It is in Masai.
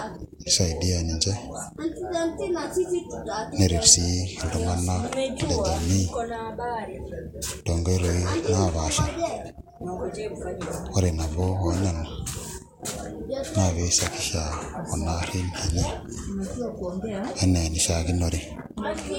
nisaidia ninche neret sii iltung'anak toonkoitoi naapaasha ore naa pee isafisha kuna aarin eney enaa enishiakinore.